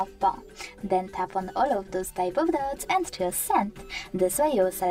Oppo. Then tap on all of those type of dots and choose send. This way you select